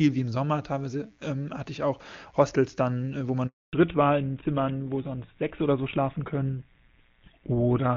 viel wie im Sommer. Teilweise ähm, hatte ich auch Hostels dann, äh, wo man dritt war, in Zimmern, wo sonst sechs oder so schlafen können oder